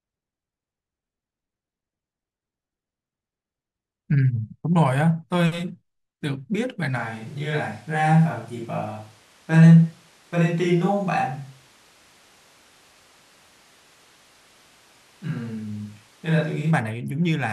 Ừ, đúng rồi á, tôi được biết bài này hình như là ra vào dịp ờ, Valen Valentine đúng không bạn? Ừ. Nên là tôi nghĩ bài này giống như